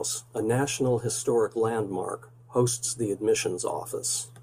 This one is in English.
a National Historic Landmark, hosts the admissions office.